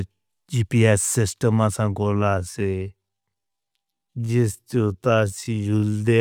جی P S system Sangola سے جسکا سیجولتا